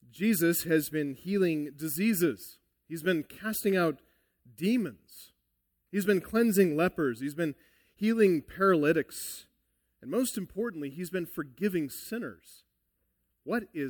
Jesus has been healing diseases, he's been casting out demons, he's been cleansing lepers, he's been healing paralytics. And most importantly, he's been forgiving sinners. What is